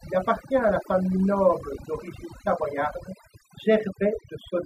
Il appartient à la famille noble, d'origine savoyarde, Gerbaix de Sonnaz.